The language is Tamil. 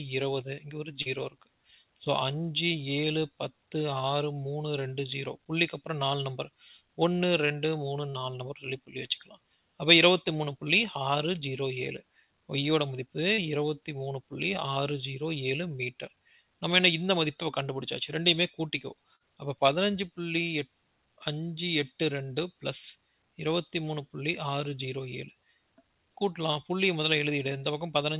இருபது இங்கே ஒரு ஜீரோ இருக்குது ஸோ அஞ்சு ஏழு பத்து ஆறு மூணு ரெண்டு ஜீரோ புள்ளிக்கு அப்புறம் நாலு நம்பர் ஒன்று ரெண்டு மூணு நாலு நம்பர் சொல்லி புள்ளி வச்சுக்கலாம் அப்போ இருபத்தி மூணு புள்ளி ஆறு ஜீரோ ஏழு ஒய்யோட மதிப்பு இருபத்தி மூணு புள்ளி ஆறு ஜீரோ ஏழு மீட்டர் நம்ம என்ன இந்த மதிப்பை கண்டுபிடிச்சாச்சு ரெண்டையுமே கூட்டிக்கோ அப்போ பதினஞ்சு புள்ளி எட் அஞ்சு எட்டு ரெண்டு ப்ளஸ் இருபத்தி மூணு புள்ளி ஆறு ஜீரோ ஏழு கூட்டலாம் புள்ளி முதல்ல எழுதிடு இந்த பக்கம் பதினஞ்சு